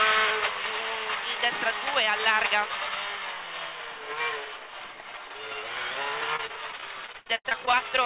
e allarga in destra 4